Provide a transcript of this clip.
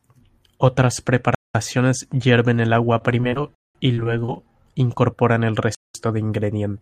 Otras preparaciones hierven el agua primero y luego incorporan el resto de ingredientes.